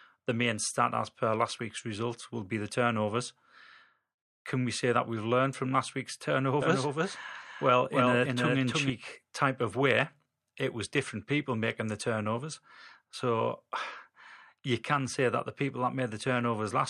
the main stat, as per last week's results, will be the turnovers. Can we say that we've learned from last week's turnovers? Well, in a tongue in cheek type of way, it was different people making the turnovers. So you can say that the people that made the turnovers last